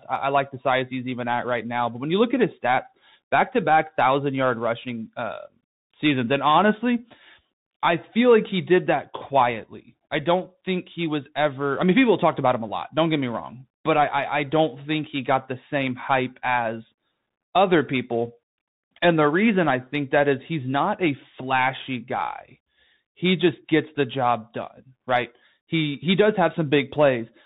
I, I, like the size he's even at right now. But when you look at his stats, back to back thousand yard rushing uh, seasons, and honestly, I feel like he did that quietly. I don't think he was ever. I mean, people talked about him a lot. Don't get me wrong, but I, I don't think he got the same hype as other people. And the reason I think that is he's not a flashy guy. He just gets the job done, right? He he does have some big plays,